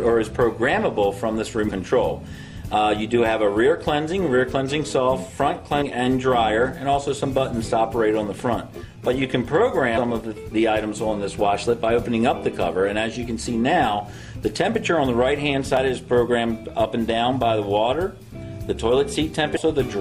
or is programmable from this remote control. Uh, you do have a rear cleansing, rear cleansing solve, front cleansing and dryer, and also some buttons to operate on the front. But you can program some of the, the items on this washlet by opening up the cover, and as you can see now, the temperature on the right hand side is programmed up and down by the water. The toilet seat temperature also the